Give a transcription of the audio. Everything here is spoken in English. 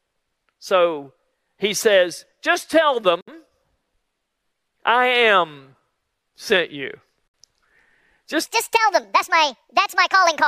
So he says, just tell them, I am sent you. Just, just tell them that's my that's my calling